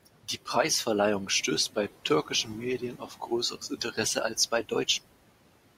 Die Preisverleihung stößt bei türkischen Medien auf größeres Interesse als bei deutschen.